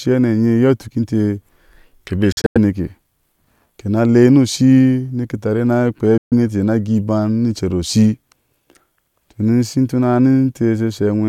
hane inye iyɔ i ituk inte keba e she aneke ke ni a le ni ushi ke tari ni a kpea a bine inte ke na a gui iban ni icer oshi domin i shi intuna ni inte she sho a ŋwhe